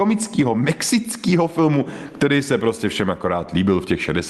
komického mexického filmu, který se prostě všem akorát líbil v těch